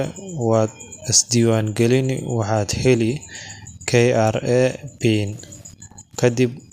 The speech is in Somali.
wad isdiwan galini waxad heli KRA pin kadib